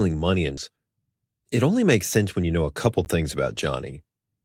money and it only makes sense when you know a couple things about Johnny.